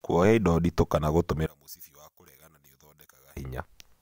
Kuoya indo nditũ kana gũtũmĩra mũcibi wa kũregana nĩ ũthondekaga hinya